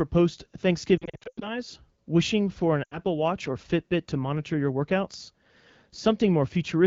post Thanksgiving exercise? Wishing for an Apple Watch or Fitbit to monitor your workouts? Something more futuristic